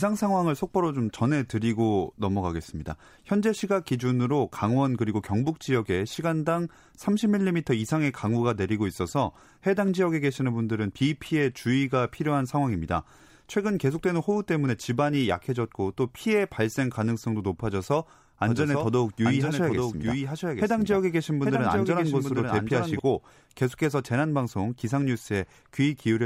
기상 상황을 속보로 좀 전해드리고 넘어가겠습니다. 현재 시각 기준으로 강원 그리고 경북 지역에 시간당 30mm 이상의 강우가 내리고 있어서 해당 지역에 계시는 분들은 비 피해 주의가 필요한 상황입니다. 최근 계속되는 호우 때문에 집안이 약해졌고 또 피해 발생 가능성도 높아져서 안전에 더더욱 유의하셔야겠습니다. 해당 지역에 계신 분들은 안전한 곳으로 대피하시고 계속해서 재난방송 기상뉴스에 귀 기울여